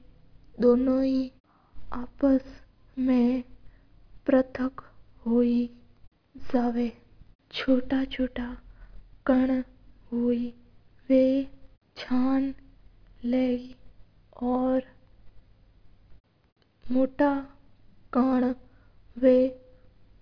और दाणा पर्टक कर या करा उनु आ हवा का मोटा कान छलनी रा मैन और छोटा कान नीचे